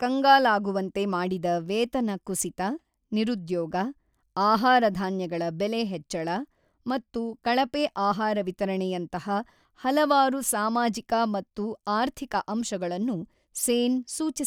ಕಂಗಾಲಾಗುವಂತೆ ಮಾಡಿದ ವೇತನ ಕುಸಿತ, ನಿರುದ್ಯೋಗ, ಆಹಾರಧಾನ್ಯಗಳ ಬೆಲೆ ಹೆಚ್ಚಳ ಮತ್ತು ಕಳಪೆ ಆಹಾರ ವಿತರಣೆಯಂತಹ ಹಲವಾರು ಸಾಮಾಜಿಕ ಮತ್ತು ಆರ್ಥಿಕ ಅಂಶಗಳನ್ನು ಸೇನ್